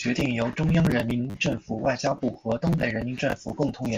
决定由中央人民政府外交部和东北人民政府共同研